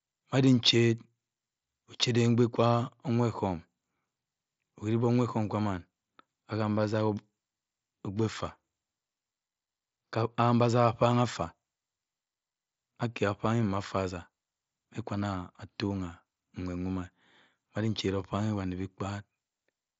madim chereh ochen den kpei kwa owe-osọhm okwiri beh owe-sọhm kaman, akam beh aka okpei uffa akam beh asi akam affa, akam-ata-asa makwuna atong owe-nwo-ya ma di chera owangh wanne bi kpa,